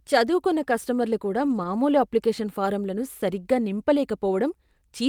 చదువుకున్న కస్టమర్లు కూడా మామూలు అప్లికేషన్ ఫారమ్లను సరిగ్గా నింపలేకపోవడం